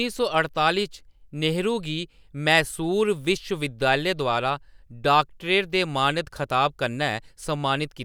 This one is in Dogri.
सौ अड़ताली च, नेहरू गी मैसूर विश्व-विद्यालय द्वारा डाक्टरेट दे मानद खताब कन्नै सम्मानित